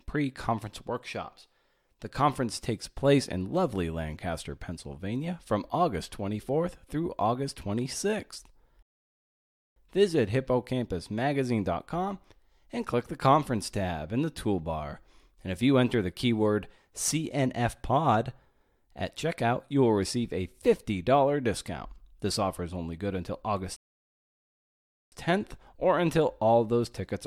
pre conference workshops. The conference takes place in lovely Lancaster, Pennsylvania from August 24th through August 26th. Visit hippocampusmagazine.com and click the conference tab in the toolbar. And if you enter the keyword CNFPOD at checkout, you will receive a $50 discount. This offer is only good until August 10th or until all those tickets